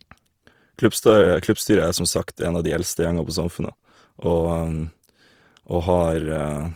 klubbstø Klubbstyret er som sagt en av de eldste gjengene på Samfundet, og og har